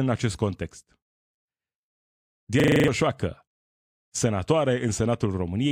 în acest context. Diana Șoșoacă, senatoare în Senatul României,